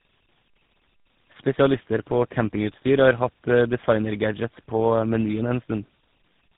Spesialister på campingutstyr har hatt designergadgets på menyen en stund.